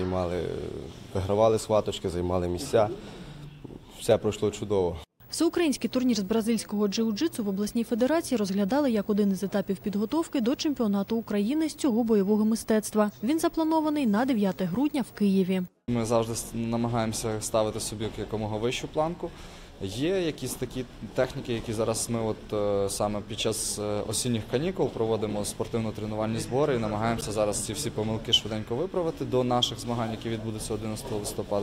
займали, вигравали схваточки, займали місця. Все пройшло чудово. Всеукраїнський турнір з бразильського джиу-джитсу в обласній федерації розглядали як один із етапів підготовки до чемпіонату України з цього бойового мистецтва. Він запланований на 9 грудня в Києві. Ми завжди намагаємося ставити собі якомога вищу планку. Є якісь такі техніки, які зараз ми от е, саме під час е, осінніх канікул проводимо спортивно-тренувальні збори і намагаємося зараз ці всі помилки швиденько виправити до наших змагань, які відбудуться 11 листопада